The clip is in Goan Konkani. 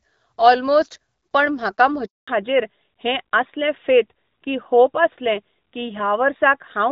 ऑलमोश्ट पण म्हाका म्हजे हाजेर हें आसलें फेथ की होप आसलें की ह्या वर्साक हांव